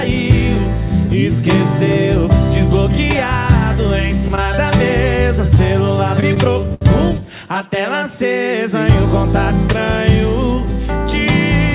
mesa, celular vibrou, vum, a tela acesa e o contato estranho.